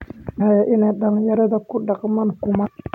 keenaya in dhallinyarada ku dhaqmaan kumaan?